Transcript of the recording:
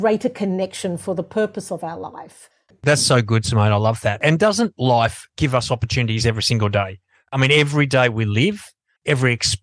greater connection for the purpose of our life. That's so good, Simone. I love that. And doesn't life give us opportunities every single day? I mean, every day we live, every